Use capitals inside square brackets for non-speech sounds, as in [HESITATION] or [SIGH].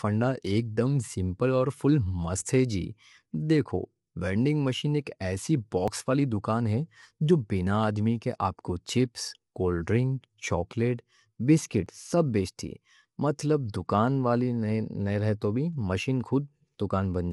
فنڈا ایک دم سمپل اور فل مست ہے جی دیکھو وینڈنگ مشین ایک ایسی باکس والی دکان ہے جو بینہ آدمی کے آپ کو چپس، کول ڈرنگ، چاکلیٹ، بسکٹ سب بیچتی مطلب دکان والی [HESITATION] نہیں رہ تو بھی مشین خود دکان بن